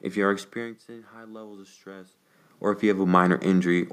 If you are experiencing high levels of stress, or if you have a minor injury or